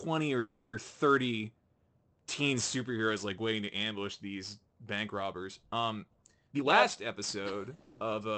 20 or 30 teen superheroes like waiting to ambush these bank robbers. Um, the last episode of